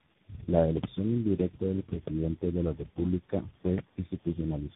La elección indirecta del presidente de la República fue institucionalizada.